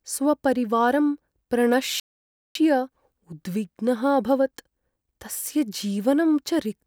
स्वपरिवारं प्रणश्य उद्विग्नः अभवत्, तस्य जीवनं च